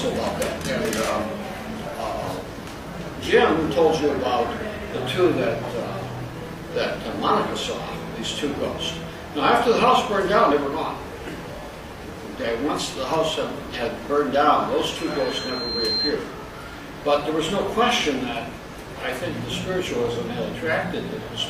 about that, and uh, uh, Jim, told you about the two that uh, that Monica saw, these two ghosts. Now, after the house burned down, they were gone. Okay, once the house had burned down, those two ghosts never reappeared. But there was no question that I think the spiritualism had attracted the